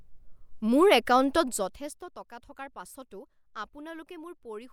মোৰ একাউণ্টত যথেষ্ট টকা থকাৰ পাছতো আপোনালোকে মোৰ